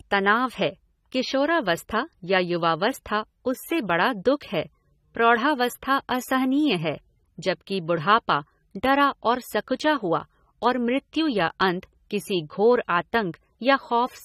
तनाव है, किशोरावस्था या युवावस्था उससे बड़ा दुख है, प्रौढ़ावस्था असहनीय है, जबकि बुढ़ापा डरा और सकुचा हुआ और मृत्यु या अंत किसी घोर आतंक या खौफ़